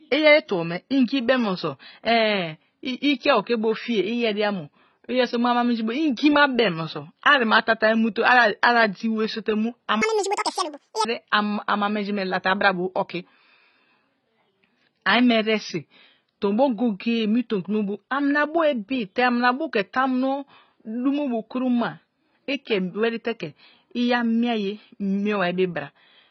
Yeri tubo, me ungi be munoso ikiabo ke bo fiye iyeri ya mo iyeri ya mo iyeri so mu ámá minji bo ingi ma be munoso arimat ati adi wori so̱ mu ama me manji bo te oke funge oglo yeri ama murgi me la te abra bo ok, ane me exesi tombo goye gaye mi tombisi mu ami na bu ebi te amına bu ke tamumo dimo bu kuroma ike weri te he ya mie ayi mee was bon